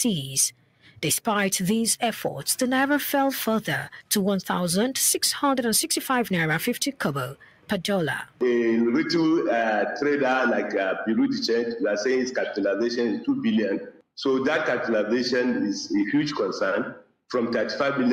BDCs. Despite these efforts, the naira fell further to 1,665 naira 50 kobo, Pajola. A little uh, trader like uh, Birudiche, they are saying his capitalization is 2 billion. So that capitalization is a huge concern from 35